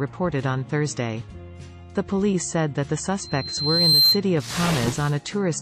reported on Thursday. The police said that the suspects were in the city of Kaunas on a tourist